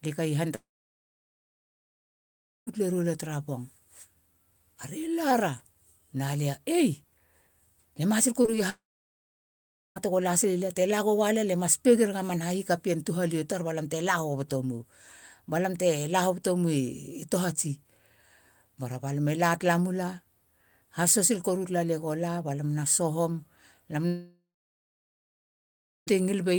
lia i kaia han tale rou lia tara bong. Are lara, eii lia ma atei sil koruegi ego la sileio lia. Te la goa lia, alie mas pegi ragou a man hahikapien touhalio tar ba lam te la hoboto mou, ba lam te la hoboto mou i tohatsi. Bara ba lam e la tala mula. Hasoso sil koru tala lia go la ba lam na sohom. Lam ngil bei